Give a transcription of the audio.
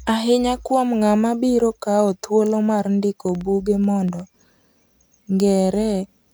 Ahinya kuom ng'ama biro kao thuolo mar ndiko buge mondo ng'ere e